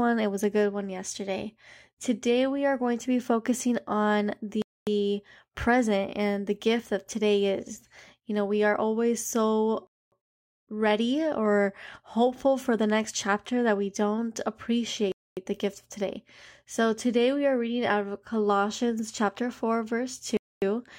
one. It was a good one yesterday. Today, we are going to be focusing on the present and the gift that today is. You know, we are always so ready or hopeful for the next chapter that we don't appreciate the gift of today. So today we are reading out of Colossians chapter 4 verse 2.